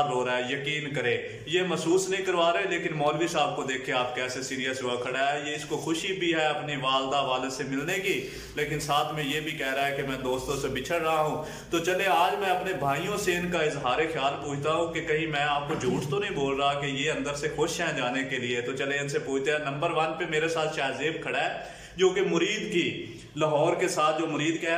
रो रहा है यकीन करे ये महसूस नहीं करवा रहे लेकिन मौलवी साहब को देखे आप कैसे सीरियस हुआ खड़ा है ये इसको खुशी भी है अपनी वालदा वाले से मिलने की लेकिन साथ में ये भी कह रहा है कि मैं दोस्तों से बिछड़ रहा हूँ तो चले आज मैं अपने भाइयों से इनका इजहार ख्याल पूछता हूँ कि कहीं मैं आपको झूठ तो नहीं बोल रहा कि ये अंदर से खुश हैं जाने के लिए तो चले इनसे पूछते हैं नंबर वन पे मेरे साथ शाहजेब खड़ा है जो कि मुरीद की लाहौर के साथ जो मुरीद के है